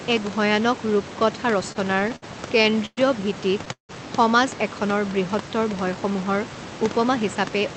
এক ভয়ানক ৰূপকথা ৰচনাৰ কেন্দ্ৰীয় ভীতিক সমাজ এখনৰ বৃহত্তৰ ভয়সমূহৰ উপমা হিচাপে